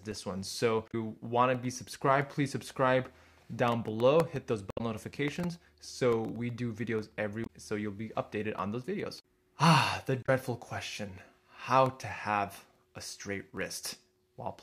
this one. So you want to be subscribed, please subscribe down below. Hit those bell notifications so we do videos every so you'll be updated on those videos. Ah, the dreadful question how to have a straight wrist while